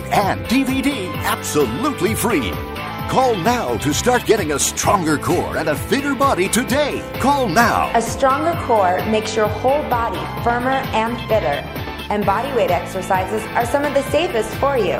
and DVD absolutely free. Call now to start getting a stronger core and a fitter body today. Call now. A stronger core makes your whole body firmer and fitter. And body weight exercises are some of the safest for you.